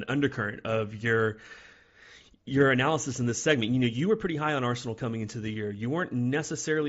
undercurrent of your your analysis in this segment. You know, you were pretty high on Arsenal coming into the year. You weren't necessarily